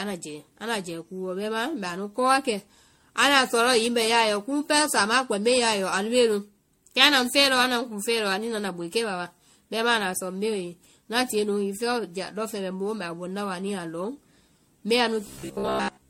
anda jɛ, anda jɛɛ kúuwɔ bɛimaã mbɛ anu kɔ wa kɛ. Ánda sɔ lɔɔ hiŋi ŋbɛ yard yɛɔ. kumu pɛɛ sámaã kpɛ mbe yard yɔ anu bee nu, kɛ anda ŋ fɛe lɔɔ, anda ŋ kuŋ fɛe anuĩ nana boikɛ ba wa, bɛimaã anda a sɔ mbee? Na tie nu hiŋi lɔŋfeŋ bɛ ŋ boo mbɛ a bɔŋ na wa anu yaa lɔŋ, mbɛ anu keepi kɔɔ́ la.